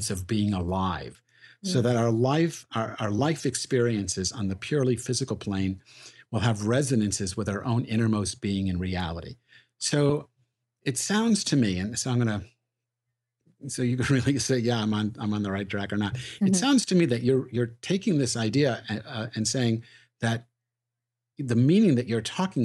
of being alive. Mm-hmm. So hmm. that our life, our, our life experiences on the purely physical plane will have resonances with our own innermost being and reality. So it sounds to me, and so I'm going to so you can really say, yeah, I'm on I'm on the right track or not. Mm-hmm. It sounds to me that you're you're taking this idea uh, uh, and saying that the meaning that you're talking